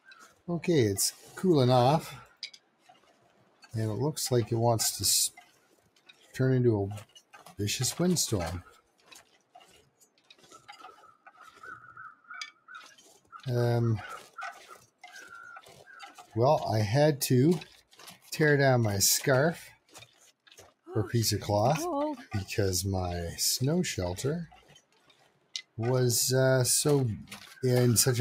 Okay, it's cooling off. And it looks like it wants to turn into a vicious windstorm. Um, well, I had to tear down my scarf or piece of cloth because my snow shelter was uh, so in such